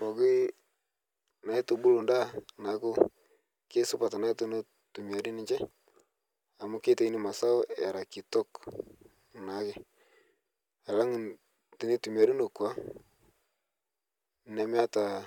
pookin naitubulu ndaa, neeku kesupat teneitumiyari ninche amu kitayuni masao naake. Alang teneitumiyari nekwa nemeeta